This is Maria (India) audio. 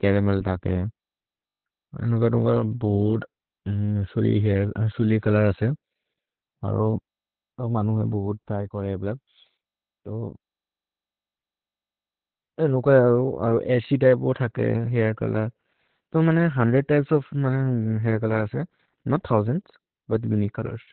चरमेल् थके। मनोहर् उन्कर् बूद्, सुलि हैर्, सुलि चोलोर् असे। अरो मनोहर् बूद् थैके और् हैर् ब्लच्क् तो उन्कर् अरो ऐर् सेअ थैके है हैर् चोलोर् तो मने हुन्द्रेद् त्य्पेस् ओफ् मने हैर् चोलोर् असे नोत् थोउसन्द्स् विथ् उनिकुए चोलोर्स्।